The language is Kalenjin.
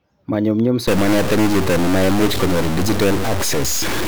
Manyumnyum somanet eng chito nemaimuch konyor digital acces